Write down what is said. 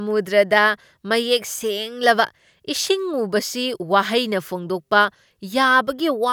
ꯁꯃꯨꯗ꯭ꯔꯗ ꯃꯌꯦꯛ ꯁꯦꯡꯂꯕ ꯏꯁꯤꯡ ꯎꯕꯁꯤ ꯋꯥꯍꯩꯅ ꯐꯣꯡꯗꯣꯛꯄ ꯌꯥꯕꯒꯤ